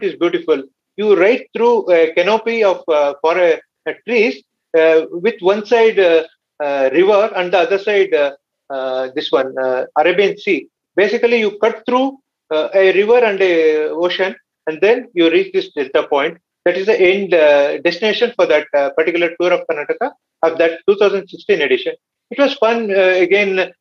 is beautiful. You ride through a canopy of uh, trees uh, with one side uh, river and the other side uh, this one, uh, Arabian Sea. Basically, you cut through uh, a river and a ocean, and then you reach this delta point. That is the end destination for that particular tour of Karnataka of that 2016 edition. It was fun again